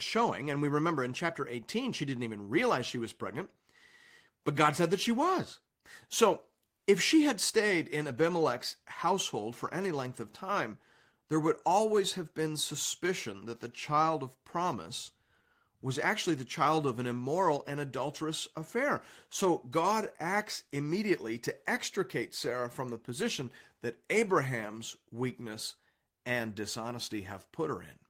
showing, and we remember in chapter 18 she didn't even realize she was pregnant, but God said that she was. So, if she had stayed in Abimelech's household for any length of time, there would always have been suspicion that the child of promise was actually the child of an immoral and adulterous affair. So God acts immediately to extricate Sarah from the position that Abraham's weakness and dishonesty have put her in.